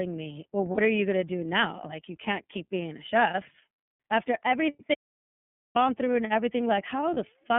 me, well, what are you going to do now? Like, you can't keep being a chef. After everything gone through and everything, like, how the fuck